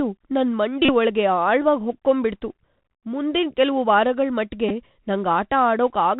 ನನ್ ಮಂಡಿ ಒಳ್ಗೆ ಆಳವಾಗ್‌ ಹೊಕ್ಕೊಂಬಿಡ್ತು. ಮುಂದಿನ್ ಕೆಲ್ವು ವಾರಗಳ್‌ ಮಟ್ಗೆ ನಂಗ್ ಆಟ ಆಡೋಕ್‌